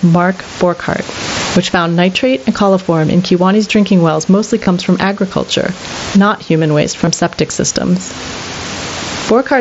Mark Borchardt which found nitrate and coliform in Kewaunee's drinking wells mostly comes from agriculture, not human waste from septic systems. Borchardt's